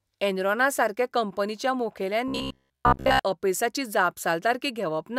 एनरॉनासारके कंपनीच्या मुखेल्यांनी आपल्या अपेसाची जापसालदारकी घेवप